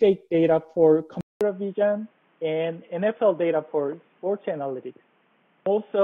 data for computer vision, and NFL data for sports analytics. Also,